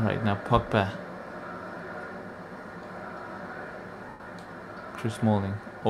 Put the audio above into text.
Alright, now Pogba. Chris Smalling or